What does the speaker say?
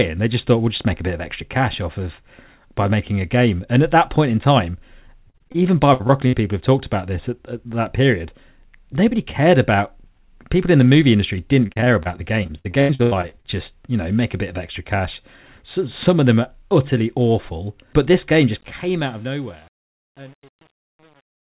They just thought we'll just make a bit of extra cash off of by making a game. And at that point in time, even Barbara Broccoli and people have talked about this at, at that period. Nobody cared about people in the movie industry didn't care about the games. The games were like just you know make a bit of extra cash. So some of them are utterly awful, but this game just came out of nowhere and it just blew everyone away